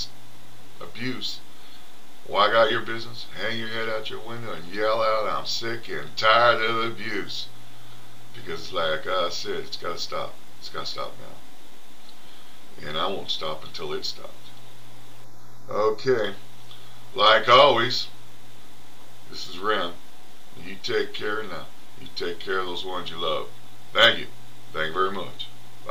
abuse, walk out your business, hang your head out your window, and yell out, I'm sick and tired of the abuse. Because, like I said, it's got to stop. It's got to stop now. And I won't stop until it stops. Okay, like always, this is Ren. You take care now. You take care of those ones you love. Thank you. Thank you very much.